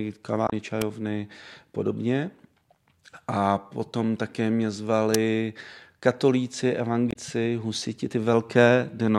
kavárny, čajovny, podobně a potom také mě zvali katolíci, evangelíci, husiti, ty velké